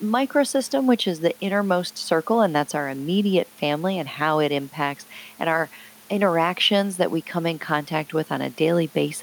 microsystem, which is the innermost circle, and that's our immediate family and how it impacts and our interactions that we come in contact with on a daily basis